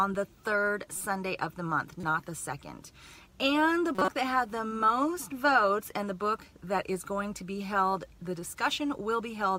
on the third Sunday of the month, not the second. And the book that had the most votes and the book that is going to be held, the discussion will be held